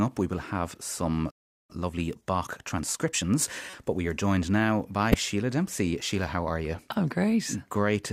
up. We will have some lovely Bach transcriptions, but we are joined now by Sheelagh Dempsey. Sheelagh, how are you? I'm great. Great to